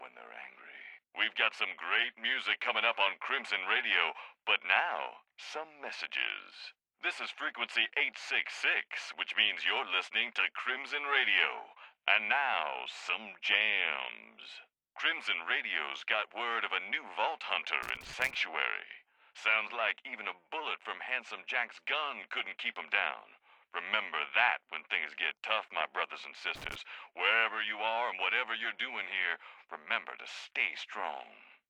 when they're angry. We've got some great music coming up on Crimson Radio, but now, some messages. This is frequency 866, which means you're listening to Crimson Radio. And now, some jams. Crimson Radio's got word of a new Vault Hunter in Sanctuary. Sounds like even a bullet from Handsome Jack's gun couldn't keep him down. Remember that when things get tough, my brothers and sisters. Wherever you are and whatever you're doing here, remember to stay strong.